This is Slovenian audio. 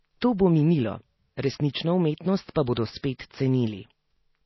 To bo minilo, resnično umetnost pa bodo spet cenili.